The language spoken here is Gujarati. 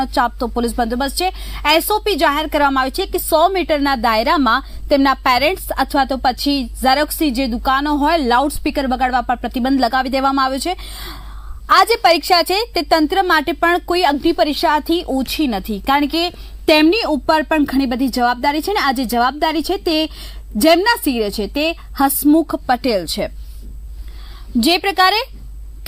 ચાપતો પોલીસ બંદોબસ્ત છે એસઓપી જાહેર કરવામાં આવે છે કે સો મીટરના દાયરામાં તેમના પેરેન્ટ્સ અથવા તો પછી ઝેરોક્સની જે દુકાનો હોય લાઉડસ્પીકર બગાડવા પર પ્રતિબંધ લગાવી દેવામાં આવ્યો છે આ જે પરીક્ષા છે તે તંત્ર માટે પણ કોઈ અગ્નિ પરીક્ષાથી ઓછી નથી કારણ કે તેમની ઉપર પણ ઘણી બધી જવાબદારી છે અને આ જે જવાબદારી છે તે જેમના સિરે છે તે હસમુખ પટેલ છે જે પ્રકારે